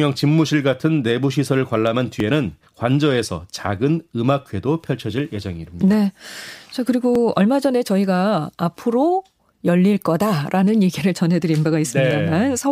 집무실 같은 내부 시설을 관람한 뒤에는 관저에서 작은 음악회도 펼쳐질 예정입니다. 네. 자, 그리고 얼마 전에 저희가 앞으로 열릴 거다라는 얘기를 전해드린 바가 있습니다만 네.